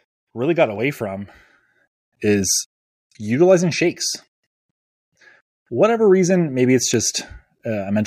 really got away from is utilizing shakes. Whatever reason, maybe it's just uh, a mental